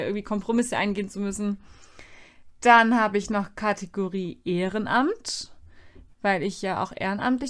irgendwie Kompromisse eingehen zu müssen. Dann habe ich noch Kategorie Ehrenamt, weil ich ja auch ehrenamtlich